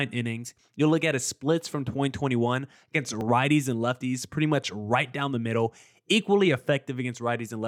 innings. You'll look at his splits from 2021 against righties and lefties, pretty much right down the middle. Equally effective against righties and